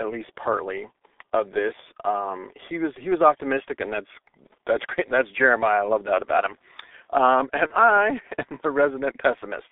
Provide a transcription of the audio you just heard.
at least partly, of this. Um, he was he was optimistic, and that's that's great. That's Jeremiah. I love that about him. Um, and I am the resident pessimist.